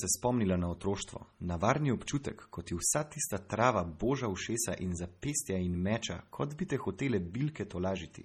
se spomnila na otroštvo, na varni občutek, ko ti vsa tista trava boža ušesa in zapestja in meča, kot bi te hotele bilke tolažiti.